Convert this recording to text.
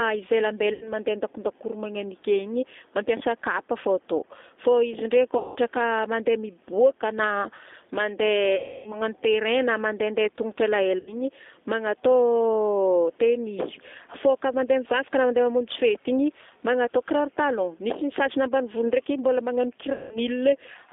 ivelambelany mandeha andakondakoro manendi ke igny, mampiasa kapa fô ataoko. Fô izy ndraiky ôhatra ka mandeha miboaka na mandeha magnano terrain na mandendeha tongotra elaela igny, magnatao tennis, fô ka mandeha mivavaka na mandeha mamonjy fety igny, magnatao kiraro talon. Misy ny sasany ambanivolo ndraiky mbola magnano kyranyle